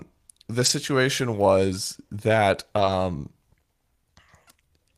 the situation was that um,